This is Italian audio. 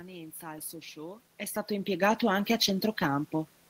permanenza al Sochaux è stato impiegato anche a centrocampo.